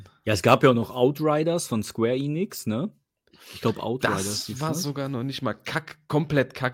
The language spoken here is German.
Ja, es gab ja auch noch Outriders von Square Enix, ne? Ich glaube, Outriders. Das war sogar noch nicht mal kack, komplett kacke,